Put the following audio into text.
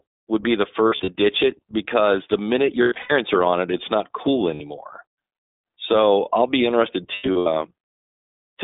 would be the first to ditch it because the minute your parents are on it, it's not cool anymore. So I'll be interested to uh,